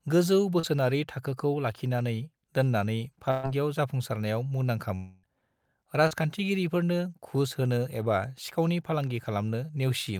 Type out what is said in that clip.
गोजौ बोसोनारि थाखोखौ लाखिनानै दोननानै फालांगियाव जाफुंसारनायाव मुंदाखामोन - राजखान्थिगिरिफोरनो घुस होनो एबा सिखावनि फालांगि खालामनो नेवसियोमोन।